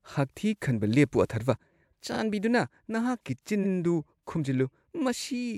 ꯍꯥꯛꯊꯤ ꯈꯟꯕ ꯂꯦꯞꯄꯨ ꯑꯊꯔꯕꯥ꯫ ꯆꯥꯟꯕꯤꯗꯨꯅ ꯅꯍꯥꯛꯀꯤ ꯆꯤꯟꯗꯨ ꯈꯨꯝꯖꯤꯜꯂꯨ꯫ ꯃꯁꯤ